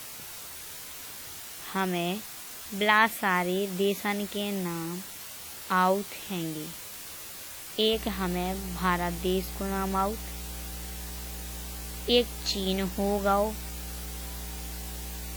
हमे बिलातसरे देशन के नाम आउथ हैंगे। एक हमे भारत देश को नाम आउथ एक चीन हो गओ।